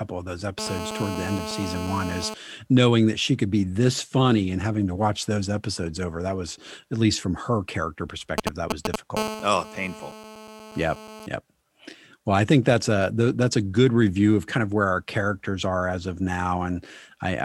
couple of those episodes toward the end of season one is knowing that she could be this funny and having to watch those episodes over. That was, at least from her character perspective, that was difficult. Oh, painful. Yep. Yep. Well, I think that's a that's a good review of kind of where our characters are as of now, and I,